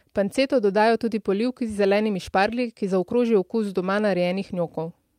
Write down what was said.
Panceto dodajo tudi polivki z zelenimi šparglji, ki zaokroži okus doma narejenih njokov.